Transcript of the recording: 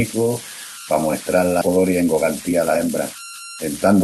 abanicu pa muestral coloris engogantis alas hembras, tentandu